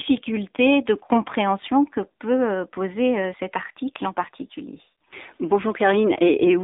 difficultés de compréhension que peut euh, poser cet article en particulier Bonjour Karine, et,